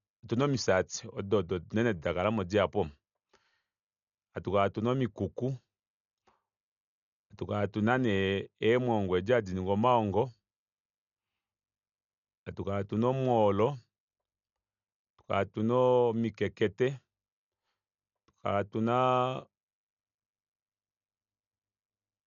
otuna omifyaati odo odo unene dakalamo dihapu omu hatukala tuna omikuku hatukala tuna nee eemwoongo edi hadiningwa omaongo hatukala tuna omwoolo hatukala tuna omikekete hatukala tunaa